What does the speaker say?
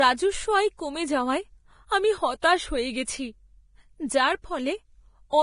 রাজস্ব আয় কমে যাওয়ায় আমি হতাশ হয়ে গেছি, যার ফলে